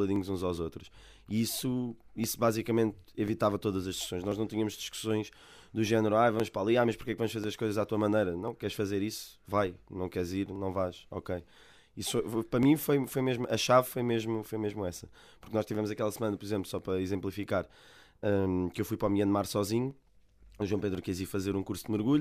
coladinhos uns aos outros e isso, isso basicamente evitava todas as discussões. Nós não tínhamos discussões do género, ah, vamos para ali, ah, mas porquê é que vamos fazer as coisas à tua maneira? Não, queres fazer isso? Vai, não queres ir, não vais, ok. Isso para mim foi, foi mesmo, a chave foi mesmo, foi mesmo essa. Porque nós tivemos aquela semana, por exemplo, só para exemplificar, um, que eu fui para o Myanmar sozinho. O João Pedro quis ir fazer um curso de mergulho,